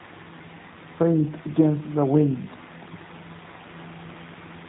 faint against the wind.